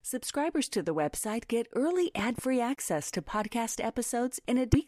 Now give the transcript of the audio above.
Subscribers to the website get early ad free access to podcast episodes in weekly